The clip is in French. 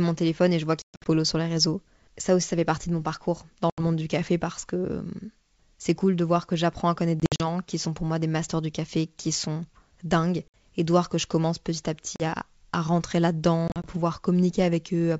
mon téléphone et je vois qu'il m'a follow sur les réseaux ça aussi, ça fait partie de mon parcours dans monde du café parce que euh, c'est cool de voir que j'apprends à connaître des gens qui sont pour moi des masters du café, qui sont dingues, et de voir que je commence petit à petit à, à rentrer là-dedans, à pouvoir communiquer avec eux, à